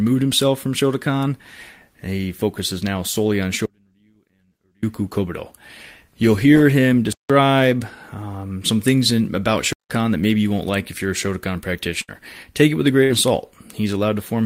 removed himself from Shotokan. He focuses now solely on Shorin Ryukyu Kobudo. You'll hear him describe um, some things in, about Shotokan that maybe you won't like if you're a Shotokan practitioner. Take it with a grain of salt. He's allowed to form